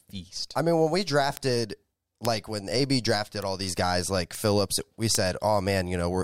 feast. I mean, when we drafted, like when AB drafted all these guys, like Phillips, we said, oh man, you know, we're,